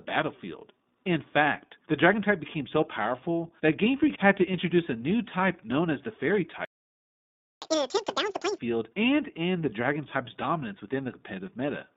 battlefield. In fact, the dragon type became so powerful that Game Freak had to introduce a new type known as the fairy type in an attempt to balance the playing field and end the dragon type's dominance within the competitive meta.